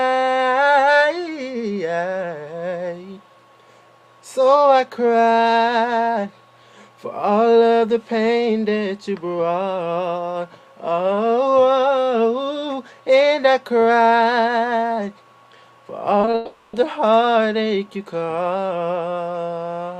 cried. So I cried for all of the pain that you brought. Oh, oh, oh and I cried all the heartache you